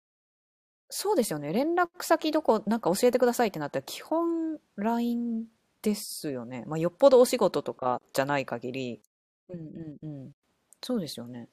そうですよね。連絡先どこ、なんか教えてくださいってなったら、基本 LINE ですよね。まあ、よっぽどお仕事とかじゃない限り。うんうんうん。そうですよね。